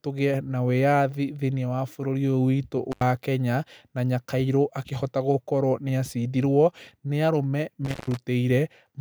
tũgĩe na wĩyathi thĩiniĩ wa bũrũri ũyũ witũ wa Kenya, na nyakairũ akĩhota gũkorwo nĩ acindirwo, nĩ arũme merutĩire,